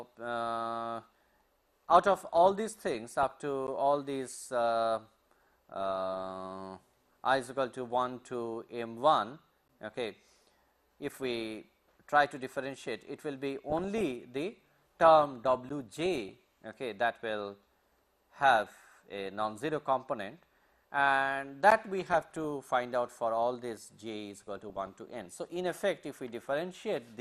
uh, out of all these things up to all these uh, uh, i is equal to 1 to m 1. Okay. If we try to differentiate it will be only the term w j okay, that will have a non-zero component and that we have to find out for all this j is equal to 1 to n. So, in effect if we differentiate